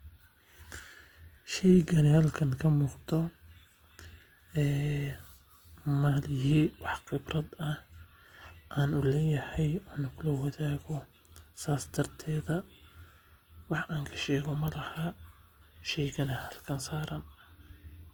Sheygani halkan ka muuqdo malihi wax khibrad ah aan uleyahay aan kula wadaago sidaas darteed wax aan ka sheego malahan sheeygan halkan saaran.